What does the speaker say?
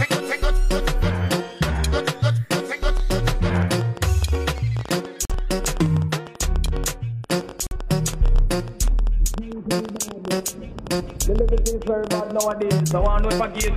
The lyrics is very bad nowadays. I want to know if I gaze